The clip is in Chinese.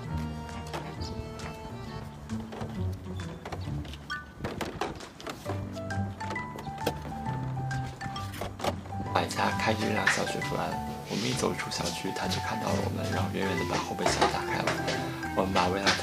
买家开着一辆小雪佛兰，我们一走出小区，他就看到了我们，然后远远的把后备箱打开了。我们把蔚蓝